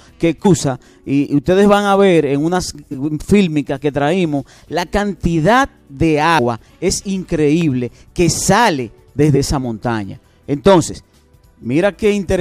que cruza. Y, ustedes van a ver en unas mm, fílmicas que traímos, la cantidad de agua es increíble que sale desde esa montaña. Entonces, mira qué